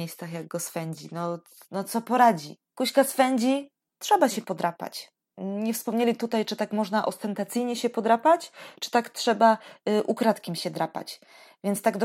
miejscach, jak go swędzi. No, no co poradzi? Kuśka swędzi, trzeba się podrapać. Nie wspomnieli tutaj, czy tak można ostentacyjnie się podrapać, czy tak trzeba y, ukradkiem się drapać. Więc tak do